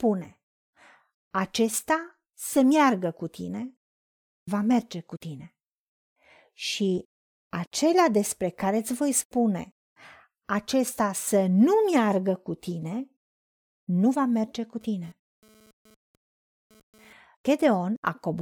spune, acesta să meargă cu tine, va merge cu tine. Și acela despre care îți voi spune, acesta să nu meargă cu tine, nu va merge cu tine. Gedeon a coborât